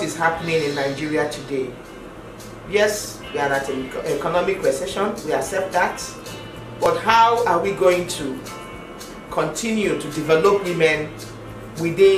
is happening in Nigeria today. Yes, we are at an economic recession, we accept that, but how are we going to continue to develop women within